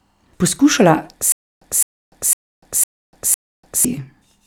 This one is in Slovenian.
Poskušala sem akciji.